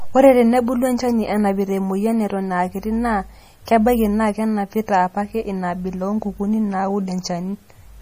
Ore tenebulu enchani enapita emoyian Eton aakiti naa kebaiki naa kenapita apake inaabila oo nkukuni naaud nchani.